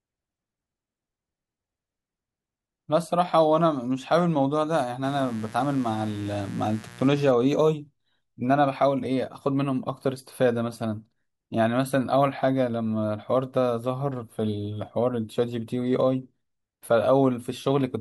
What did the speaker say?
بس الصراحه هو انا مش حابب الموضوع ده يعني انا بتعامل مع ال- مع التكنولوجيا واي اي اي، ان انا بحاول ايه اخد منهم اكتر استفاده مثلا يعني مثلا اول حاجه لما الحوار ده ظهر في الحوار الشات جي بي تي واي اي فالاول في الشغل كنت